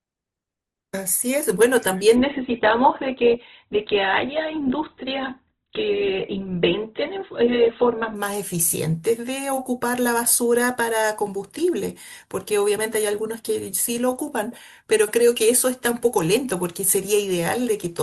Así es. Bueno, también necesitamos de que, de que haya industrias que inventen en- eh, formas más eficientes de ocupar la basura para combustible, porque obviamente hay algunos que sí lo ocupan, pero creo que eso está un poco lento, porque sería ideal de que